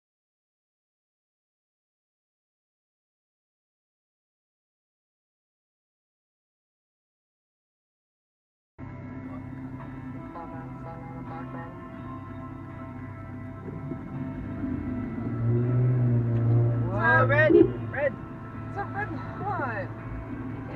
red! Red! It's a red one!